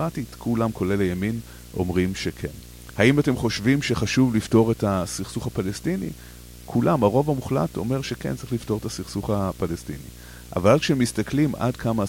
כולם, כולל הימין, אומרים שכן. האם אתם חושבים שחשוב לפתור את הסכסוך הפלסטיני? כולם, הרוב המוחלט אומר שכן, צריך לפתור את הסכסוך הפלסטיני. אבל כשמסתכלים עד כמה